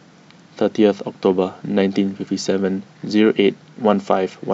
thirtieth October nineteen fifty seven zero eight one five one